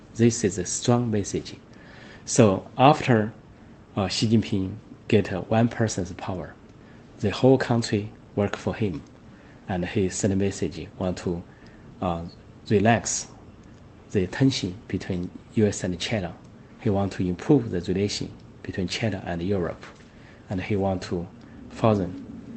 This is a strong message. So after uh, Xi Jinping get uh, one person's power, the whole country work for him, and he sent a message want to uh, relax the tension between U.S. and China. He want to improve the relation between China and Europe, and he want to foreign